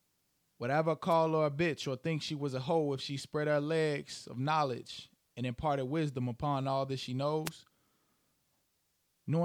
Whatever call her a bitch or think she was a hoe if she spread her legs of knowledge and imparted wisdom upon all that she knows? Knowing